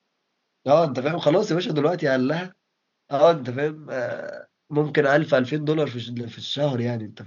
اه انت فاهم خلاص يا باشا دلوقتي قال لها اه انت فاهم آه ممكن 1000 2000 دولار في الش- في الشهر يعني انت